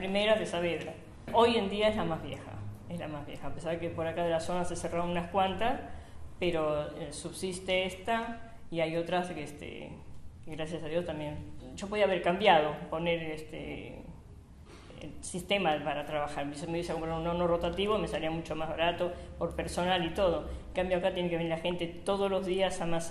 primeras de Saavedra. Hoy en día es la más vieja, es la más vieja. A pesar que por acá de la zona se cerraron unas cuantas, pero eh, subsiste esta y hay otras este, que, gracias a Dios también, yo podía haber cambiado, poner este el sistema para trabajar. Me dice bueno, un horno rotativo, me salía mucho más barato por personal y todo. En cambio acá tiene que venir la gente todos los días a amasar